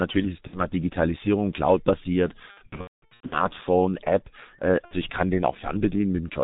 natürlich das Thema Digitalisierung, Cloud-basiert, über Smartphone, App. Äh, also ich kann den auch fernbedienen mit dem